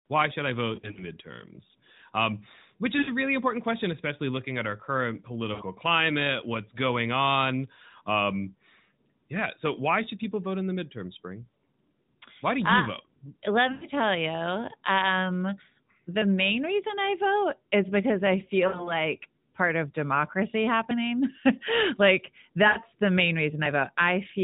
Why should I vote in the midterms? Um, which really important question, especially looking at our current political climate, what's going on. Um, yeah, so why should people vote in the midterm, Spring? Why do you uh, vote? Let tell you. Um, the main reason I vote is because I feel like part of democracy happening. like that's the main reason I vote. I